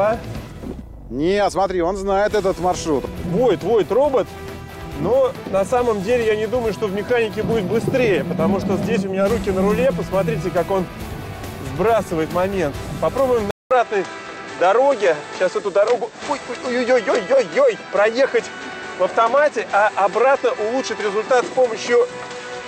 Не, смотри, он знает этот маршрут. Войт, твой робот. Но на самом деле я не думаю, что в механике будет быстрее, потому что здесь у меня руки на руле. Посмотрите, как он сбрасывает момент. Попробуем на обратной дороге. Сейчас эту дорогу ой, ой, ой, ой, ой, ой, ой, проехать в автомате, а обратно улучшить результат с помощью...